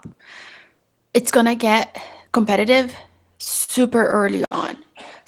It's going to get competitive super early on.